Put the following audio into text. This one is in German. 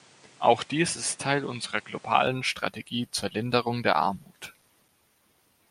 Auch dies ist Teil unserer globalen Strategie zur Linderung der Armut.